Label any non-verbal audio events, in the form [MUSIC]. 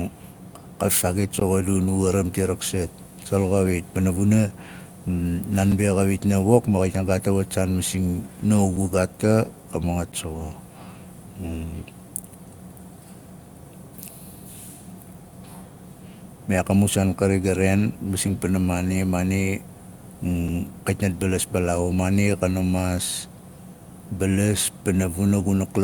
[HESITATION] kat faagit soxo a du nuwa a ramti raksat tsol xawit pana vuna [HESITATION] na be xawit na wok ma xawit na gaat a waf saan nuwa gu gaat ka maxa mangat soxo [HESITATION] ma iyaak a mun saar kari ga raaen masing pana maana a maana [HESITATION] kait nat balas palaau a maana xana maas balas pana vuna guna